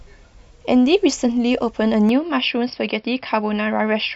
andy recently opened a new Mushroom Spaghetti Carbonara restaurant